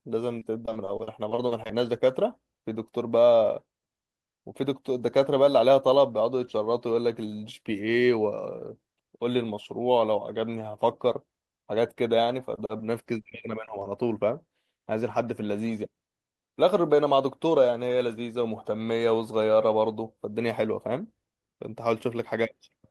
لازم تبدأ من الأول احنا برضه ما لحقناش دكاترة في دكتور بقى وفي دكتور دكاترة بقى اللي عليها طلب بيقعدوا يتشرطوا يقول لك الجي بي اي وقول لي المشروع لو عجبني هفكر حاجات كده يعني فده بنفكس دماغنا منهم على طول فاهم عايزين حد في اللذيذ يعني في الآخر بقينا مع دكتورة يعني هي لذيذة ومهتمية وصغيرة برضه فالدنيا حلوة فاهم فانت حاول تشوف لك حاجات